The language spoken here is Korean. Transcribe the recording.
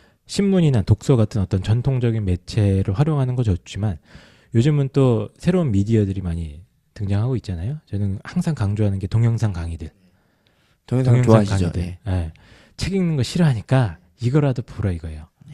신문이나 독서 같은 어떤 전통적인 매체를 활용하는 거 좋지만 요즘은 또 새로운 미디어들이 많이 등장하고 있잖아요. 저는 항상 강조하는 게 동영상 강의들. 동영상, 동영상 좋아하시죠? 네. 네. 책 읽는 거 싫어하니까 이거라도 보라 이거예요. 네.